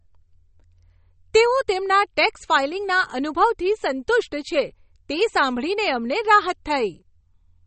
તેઓ તેમના ટેક્સ ફાઇલિંગના અનુભવથી સંતુષ્ટ છે, તે સાંભળીને અમને રાહત થઈ.